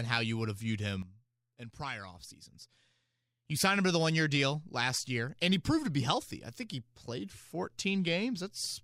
than how you would have viewed him in prior off seasons. You signed him to the one year deal last year, and he proved to be healthy. I think he played 14 games. That's